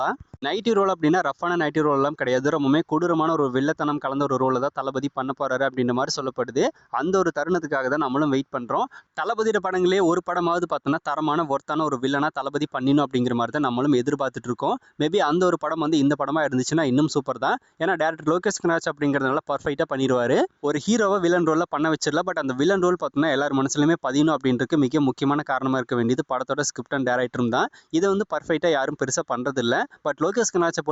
night role அப்படின்னா ரஃபான night ரோல்லாம் கிடையாது ரொம்பவுமே கொடூரமான ஒரு வெள்ளத்தனம் கலந்த ஒரு ரோலை தான் தளபதி பண்ண போகிறாரு அப்படின்ற மாதிரி சொல்லப்படுது அந்த ஒரு தருணத்துக்காக தான் நம்மளும் வெயிட் பண்ணுறோம் தளபதியோட படங்களே ஒரு படமாவது பார்த்தோன்னா பார்த்தோன்னா தரமான ஒர்த்தான ஒரு வில்லனாக தளபதி பண்ணினோம் அப்படிங்கிற மாதிரி தான் நம்மளும் எதிர்பார்த்துட்ருக்கோம் மேபி அந்த ஒரு படம் வந்து இந்த படமாக இருந்துச்சுன்னா இன்னும் சூப்பர் தான் ஏன்னா டேரக்டர் லோகேஷ் கனாஜ் அப்படிங்கிறதுனால பர்ஃபெக்டாக பண்ணிடுவார் ஒரு ஹீரோவை வில்லன் ரோலில் பண்ண வச்சிடல பட் அந்த வில்லன் ரோல் பார்த்தோன்னா எல்லார் மனசுலையுமே பதினும் அப்படின்றது மிக முக்கியமான காரணமாக இருக்க வேண்டியது படத்தோட ஸ்கிரிப்ட் அண்ட் டேரக்டரும் தான் இதை வந்து பர்ஃபெக்டாக யாரும் பெருசாக பண்ணுறதில்ல பட் லோகேஷ் கனாச்சை